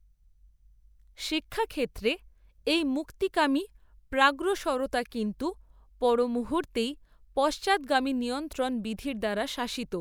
শিক্ষাক্ষেত্রে এই মুক্তিকামী প্রাগ্রসরতা, কিন্ত্ত, পরমুহুর্তেই, পশ্চাত্গামী নিয়ন্ত্রণ বিধির দ্বারা শাসিত